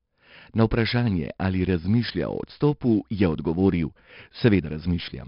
Na vprašanje, ali razmišlja o odstopu, je odgovoril: "Seveda razmišljam.